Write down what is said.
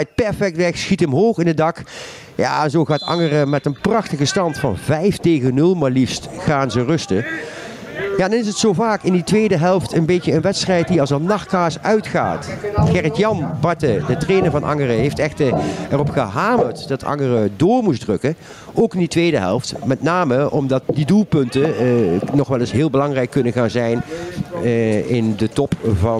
perfect weg, schiet hem hoog in het dak. Ja, zo gaat Angeren met een prachtige stand van 5 tegen 0 maar liefst gaan ze rusten. Ja, dan is het zo vaak in die tweede helft een beetje een wedstrijd die als een nachtkaas uitgaat. Gerrit-Jan Barten, eh, de trainer van Angeren, heeft echt eh, erop gehamerd dat Angeren door moest drukken. Ook in die tweede helft. Met name omdat die doelpunten eh, nog wel eens heel belangrijk kunnen gaan zijn in de top van